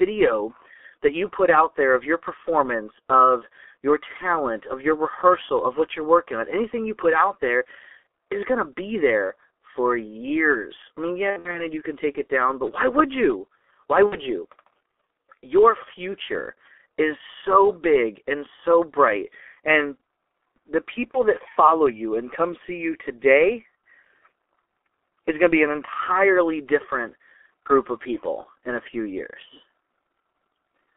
video that you put out there of your performance, of your talent, of your rehearsal, of what you're working on, anything you put out there is going to be there for years. I mean, yeah, granted you can take it down, but why would you? Why would you? your future is so big and so bright and the people that follow you and come see you today is going to be an entirely different group of people in a few years.